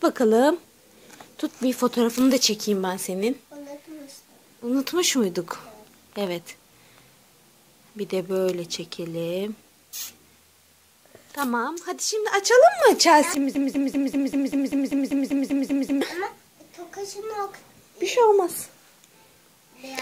bakalım. Tut bir fotoğrafını da çekeyim ben senin. Unutmuş. Unutmuş muyduk? Evet. evet. Bir de böyle çekelim. Tamam. Hadi şimdi açalım mı Chelsea'mizi? mi? Bir şey olmaz.